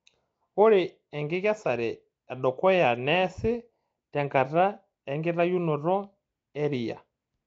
Ore enkikesare edukuya neesi tenkata enkitayunoto eriya.